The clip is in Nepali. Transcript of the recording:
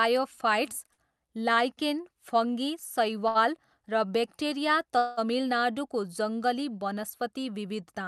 ब्रायोफाइट्स, लाइकेन, फङ्गी, शैवाल र ब्याक्टेरिया तमिलनाडुको जङ्गली वनस्पति विविधतामा